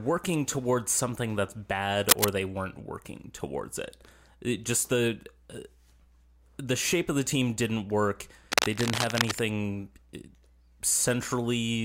working towards something that's bad or they weren't working towards it. it just the uh, the shape of the team didn't work. They didn't have anything uh, centrally